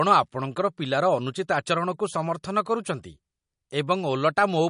ଆପଣଙ୍କର ପିଲାର ଅନୁଚିତ ଆଚରଣକୁ ସମର୍ଥନ କରୁଛନ୍ତି, ଏବଂ ଓଲଟା ମୋ